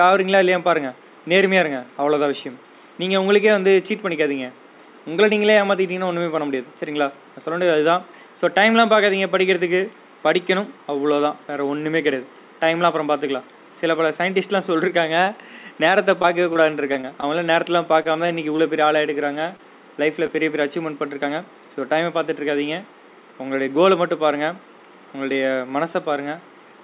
ஆகுறீங்களா இல்லையா பாருங்கள் நேர்மையாக இருங்க அவ்வளோதான் விஷயம் நீங்கள் உங்களுக்கே வந்து சீட் பண்ணிக்காதீங்க உங்களை நீங்களே ஏமாற்றிக்கிட்டிங்கன்னா ஒன்றுமே பண்ண முடியாது சரிங்களா நான் சொல்ல வேண்டியது அதுதான் ஸோ டைம்லாம் பார்க்காதீங்க படிக்கிறதுக்கு படிக்கணும் அவ்வளோதான் வேறு ஒன்றுமே கிடையாது டைம்லாம் அப்புறம் பார்த்துக்கலாம் சில பல சயின்டிஸ்ட்லாம் சொல்லியிருக்காங்க நேரத்தை பார்க்கவே கூடாதுன்னு இருக்காங்க அவங்களாம் நேரத்தெலாம் பார்க்காம தான் இன்றைக்கி இவ்வளோ பெரிய ஆளாக எடுக்கிறாங்க லைஃப்பில் பெரிய பெரிய அச்சீவ்மெண்ட் பண்ணிருக்காங்க ஸோ டைமை பார்த்துட்டு உங்களுடைய கோலை மட்டும் பாருங்கள் உங்களுடைய மனசை பாருங்கள்